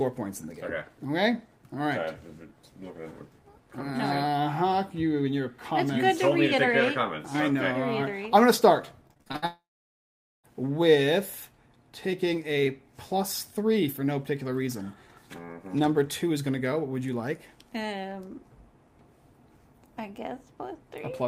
points in the game. Okay. Okay. All right. Uh, huh. you and your comments. It's good to reiterate. I know. Reiterate. I'm going to start. I'm with taking a plus three for no particular reason. Mm-hmm. Number two is going to go. What would you like? Um, I guess plus three. A plus